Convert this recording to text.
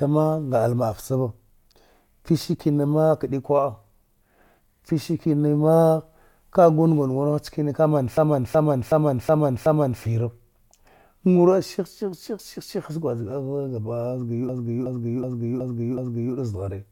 a bla ticiva pisk ma kidi kwa'a piskma guna guna nekena ka fara, duu di shi shi aska yude zadghari,